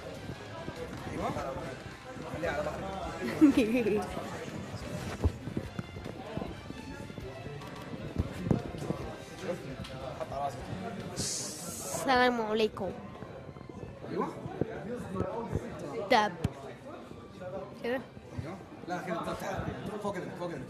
ايوه السلام عليكم ايوه داب طيب. كده إيه؟ لا طيب، فوق كده فوق كده